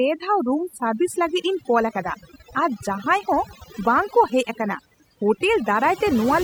ᱯᱮ ᱫᱷᱟᱣ room service ᱞᱟᱹᱜᱤᱫ ᱤᱧ ᱠᱚᱞ ᱟᱠᱟᱫᱟ, ᱟᱨ ᱡᱟᱦᱟᱸᱭ ᱦᱚᱸ ᱵᱟᱝ ᱠᱚ ᱦᱮᱡ ᱟᱠᱟᱱᱟ ᱾ ᱦᱳᱴᱮᱞ ᱫᱟᱨᱟᱭ ᱛᱮ ᱱᱚᱶᱟ